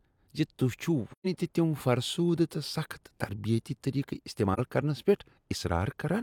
ز تہۍ چھو وٕنِہ تہِ تم فرسودٕ تہٕ سخٕت تربیتی طریقہٕ استعمال کرنس پؠٹھ اصرار کران!